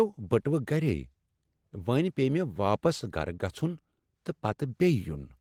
بٔٹوٕ گری۔ وۄنۍ پیٚیہ مےٚ واپس گرٕ گژھن تہٕ پتہٕ بیٚیہ یُن۔